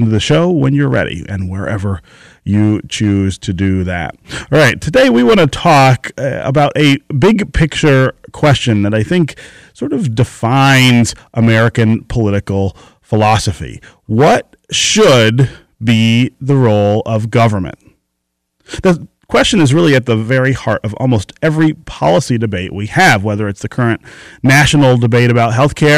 to the show when you're ready and wherever you choose to do that. All right, today we want to talk uh, about a big picture question that I think sort of defines American political philosophy. What should be the role of government? The question is really at the very heart of almost every policy debate we have, whether it's the current national debate about healthcare